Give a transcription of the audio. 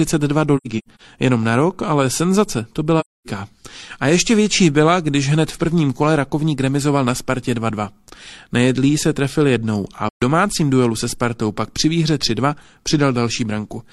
do ligy. Jenom na rok, ale senzace to byla veliká. A ještě větší byla, když hned v prvním kole Rakovník remizoval na Spartě 2-2. Nejedlí se trefil jednou a domácím duelu se Spartou pak při výhře 3-2 přidal další branku.